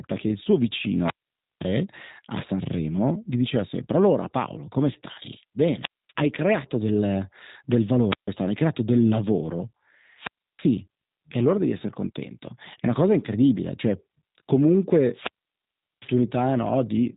che il suo vicino a Sanremo, gli diceva sempre, allora Paolo, come stai? Bene, hai creato del, del valore quest'anno, hai creato del lavoro. sì, e allora devi essere contento. È una cosa incredibile, cioè comunque quell'opportunità no, di